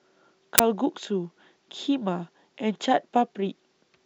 Kalguksu Kheema and Chaat Papri